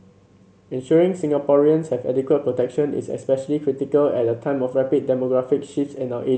ensuring Singaporeans have adequate protection is especially critical at a time of rapid demographic shifts and our